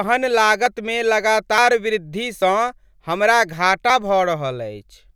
लागतमे लगातार वृद्धिसँ हमरा घाटा भऽ रहल अछि।